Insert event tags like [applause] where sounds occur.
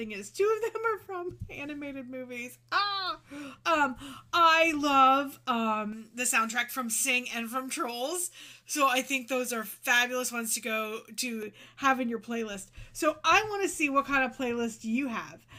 thing is two of them are from [laughs] animated movies. Ah um, I love um, the soundtrack from Sing and from Trolls. So I think those are fabulous ones to go to have in your playlist. So I want to see what kind of playlist you have.